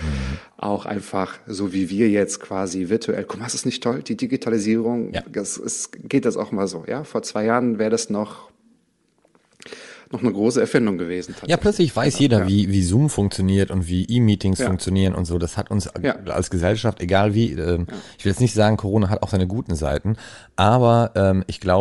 auch einfach so wie wir jetzt quasi virtuell. Guck mal, ist das nicht toll, die Digitalisierung, ja. es, es geht das auch mal Jahre so. Ja, vor zwei Jahren wäre das noch noch eine große Erfindung gewesen. Ja, plötzlich weiß genau, jeder, ja. wie, wie Zoom funktioniert und wie E-Meetings ja. funktionieren und so. Das hat uns ja. als Gesellschaft, egal wie, äh, ich will jetzt nicht sagen, Corona hat auch seine guten Seiten, aber ähm, ich glaube,